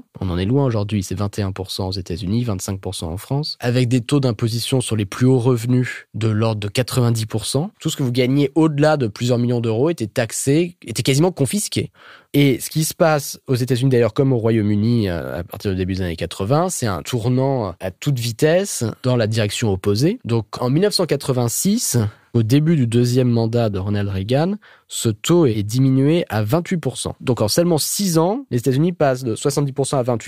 On en est loin aujourd'hui, c'est 21% aux États-Unis, 25% en France. Avec des taux d'imposition sur les plus hauts revenus de l'ordre de 90%. Tout ce que vous gagnez au-delà de plusieurs millions d'euros était taxé, était quasiment confisqué. Et ce qui se passe aux États-Unis, d'ailleurs, comme au Royaume-Uni, euh, à partir du début des années 80, c'est un tournant à toute vitesse dans la direction opposée. Donc, en 1986, au début du deuxième mandat de Ronald Reagan, ce taux est diminué à 28%. Donc en seulement 6 ans, les États-Unis passent de 70% à